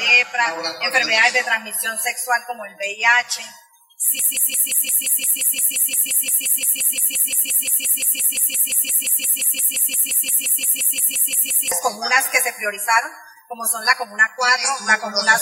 lepra, enfermedades de transmisión sexual como el VIH, SIDA comunas que se priorizaron, como son la comuna 4, la comuna